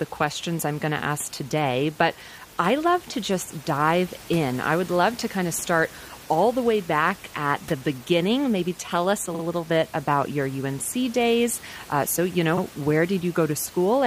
the questions I'm going to ask today, but I love to just dive in. I would love to kind of start all the way back at the beginning. Maybe tell us a little bit about your UNC days. Uh, so, you know, where did you go to school